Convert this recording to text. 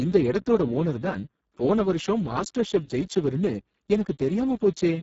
இந்த இடத்தோட ஓனர் தான் போன வருஷம் மாஸ்டர் செஃப் ஜெயிச்சவருன்னு எனக்கு தெரியாம போச்சே!